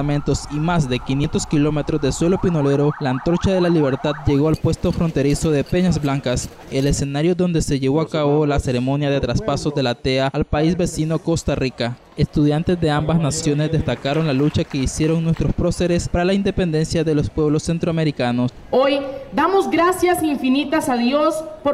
departamentos y más de 500 kilómetros de suelo pinolero, la antorcha de la libertad llegó al puesto fronterizo de Peñas Blancas, el escenario donde se llevó a cabo la ceremonia de traspaso de la TEA al país vecino Costa Rica. Estudiantes de ambas naciones destacaron la lucha que hicieron nuestros próceres para la independencia de los pueblos centroamericanos. Hoy damos gracias infinitas a Dios por